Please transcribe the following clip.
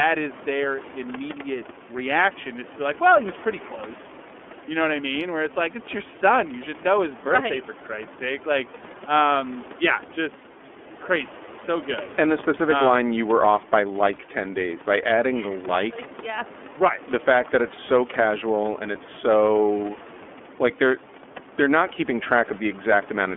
that is their immediate reaction is to be like, well, he was pretty close. You know what I mean? Where it's like, it's your son. You should know his birthday right. for Christ's sake. Like, um, yeah, just crazy, so good. And the specific um, line you were off by like 10 days by adding the like. yes. Right. The fact that it's so casual and it's so like they're they're not keeping track of the exact amount of